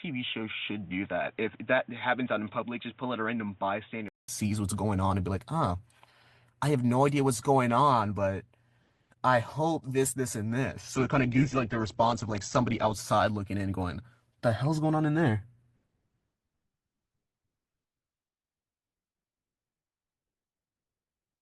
TV shows should do that. If that happens out in public, just pull out a random bystander that sees what's going on and be like, ah, I have no idea what's going on, but I hope this, this, and this. So it kind of gives you like the response of like somebody outside looking in, going, "The hell's going on in there?"